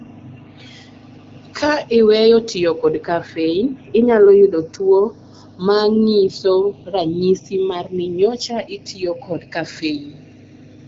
Ka iweyo tiyo kod kafein, inyalo yudo tuwo ma ng'iso ranyisi mar ni nyocha itiyo kod kafein.